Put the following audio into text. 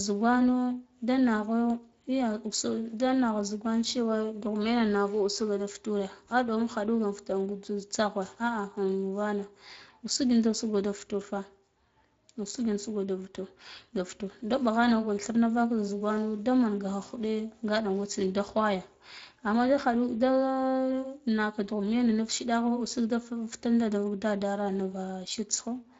zugano da nagho yagha usul da ngha zugan cewa dugh mina naka usuge da futuneh aɗuwa ka khaɗu nga fita tsagure ah invana usug da futurfa usug usuge de fitur da mbughana ngo thirne vaka zugan damanga khevhuɗe nga ɗutsin de ghvaya amma nga de naka dugh mina yin nuf shiɗa usug da fitunda nuf dadaro nuva tsichkho